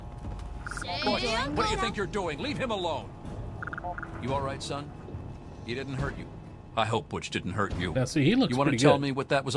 Boy, what do you think you're doing? Leave him alone. You all right, son? He didn't hurt you. I hope Butch didn't hurt you. Now, see, he looks You want to tell good. me what that was